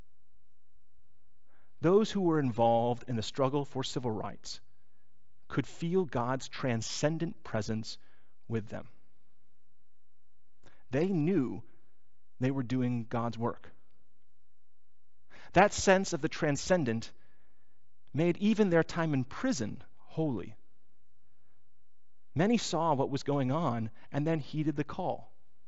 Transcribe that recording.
Those who were involved in the struggle for civil rights could feel God's transcendent presence with them. They knew they were doing God's work. That sense of the transcendent made even their time in prison holy. Many saw what was going on and then heeded the call.